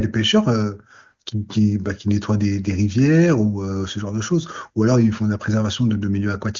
des pêcheurs euh, qui, qui, bah, qui nettoient des, des rivières ou euh, ce genre de choses. Ou alors, ils font de la préservation de, de milieux aquatiques.